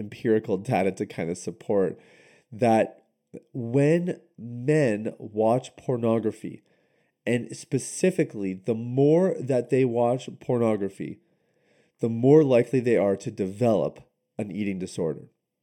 empirical data to kind of support that when men watch pornography and specifically the more that they watch pornography, the more likely they are to develop an eating disorder.